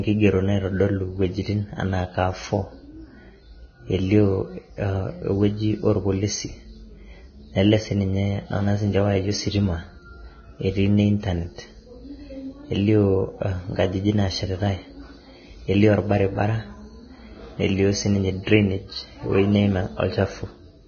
inkigerot naitodolu iwejitin anaa Carrefour, elio eweji oopolisi, nona siininche iwayai ositima ,etii ine internet, elio ingajikjik nashetitae elio orbaribara ,nelio siininye drainage ewei neim olchafu.